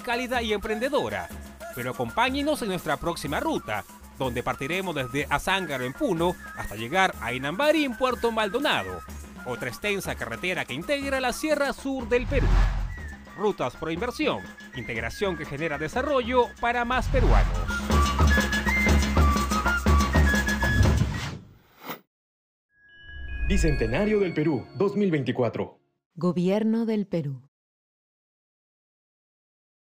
cálida y emprendedora. Pero acompáñenos en nuestra próxima ruta, donde partiremos desde Azángaro en Puno hasta llegar a Inambari en Puerto Maldonado, otra extensa carretera que integra la Sierra Sur del Perú. Rutas Pro Inversión, integración que genera desarrollo para más peruanos. Bicentenario del Perú 2024. Gobierno del Perú.